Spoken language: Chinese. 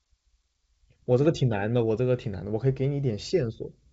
我这个挺难的，我这个挺难的，我可以给你一点线索。